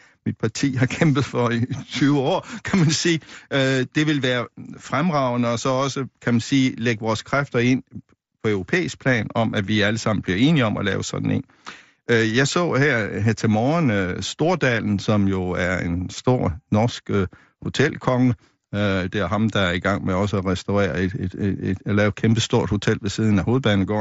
mit parti har kæmpet for i 20 år, kan man sige, øh, det vil være fremragende, og så også, kan man sige, lægge vores kræfter ind på europæisk plan om, at vi alle sammen bliver enige om at lave sådan en. Øh, jeg så her, her til morgen øh, Stordalen, som jo er en stor norsk øh, hotelkonge, øh, det er ham, der er i gang med også at restaurere et, et, et, et et, et kæmpe stort hotel ved siden af hovedbanegården